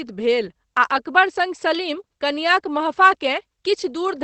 भेल, आ अकबर सङ्ग सलीम, कनियाँक महफाकेँ किछु दूर